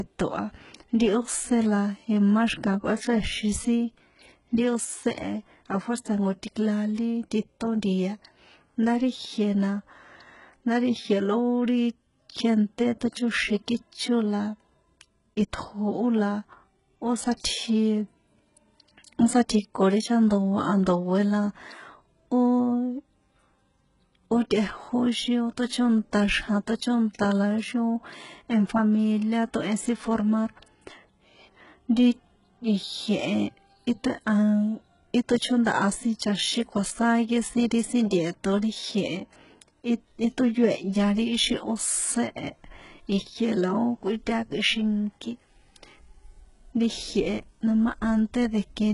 nteṭo a ri ósé la imá xi̱kaha kꞌuéchrèxin sin ri ósé e afuérza̱ jnko tikjalí tꞌiton ntia ndá ri jie na ndá ri ijie la ó ri gente tóchóxin kícho la itjo ó la ó sátji ó sátjiko ri chajandoa a ndoe la óoo ó tꞌejó ixi ó tóchónta ixjan ó tóchónta la ixi o en familia tóhen sin formar ri ijie e í toehan í tóchondaha sin chaxín kjuasáye sin ri sin nteṭo ri jie e í í tóyèhya ri ixi ósé e ijie la ó kuitꞌiaxinkí ri ijie e noma ante de que